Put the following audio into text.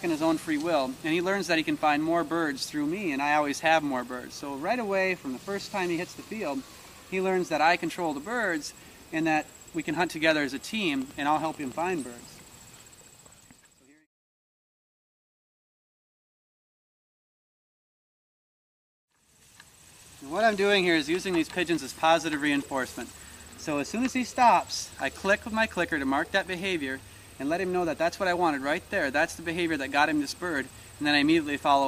in his own free will, and he learns that he can find more birds through me, and I always have more birds. So right away, from the first time he hits the field, he learns that I control the birds, and that we can hunt together as a team and I'll help him find birds. what I'm doing here is using these pigeons as positive reinforcement. So as soon as he stops, I click with my clicker to mark that behavior and let him know that that's what I wanted right there. That's the behavior that got him this bird. And then I immediately follow